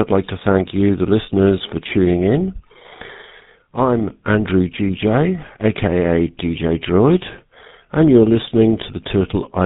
I'd like to thank you, the listeners, for tuning in. I'm Andrew GJ, aka DJ Droid, and you're listening to the Turtle